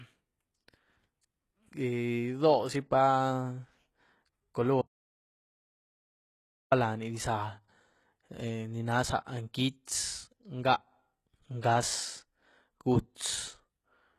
dózi pa colory laáni diza, ni na za nquítz, n'gá, ngáz, gút'z,